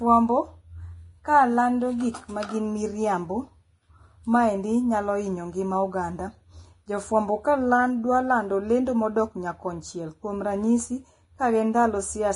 Jofwambo kalando gik magin miriambo maendi nyalo hinyo ngima oganda. Jofwambo kadwa lando lendo modok nyakonchiel kuom ranyisi kagin ndalo siasa